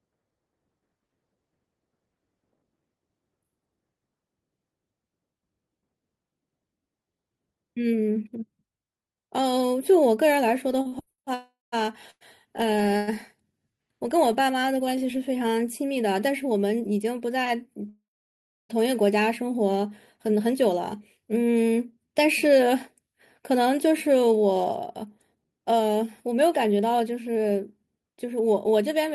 嗯。哦，就我个人来说的话，呃，我跟我爸妈的关系是非常亲密的，但是我们已经不在同一个国家生活很很久了。嗯，但是可能就是我，呃，我没有感觉到，就是就是我我这边没